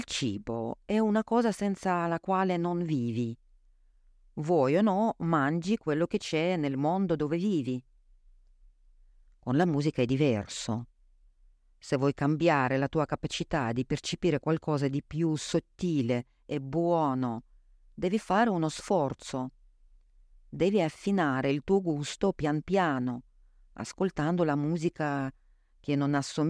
cibo è una cosa senza la quale non vivi. Vuoi o no, mangi quello che c'è nel mondo dove vivi. Con la musica è diverso. Se vuoi cambiare la tua capacità di percepire qualcosa di più sottile e buono, devi fare uno sforzo. Devi affinare il tuo gusto pian piano ascoltando la musica che non